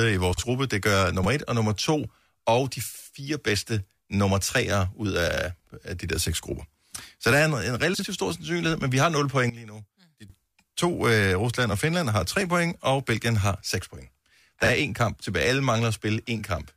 i vores gruppe. Det gør nummer et og nummer to, og de fire bedste nummer treer ud af, af de der seks grupper. Så der er en, en relativt stor sandsynlighed, men vi har 0 point lige nu. Mm. De to, øh, Rusland og Finland har tre point, og Belgien har seks point. Der er en kamp tilbage. Alle mangler at spille en kamp.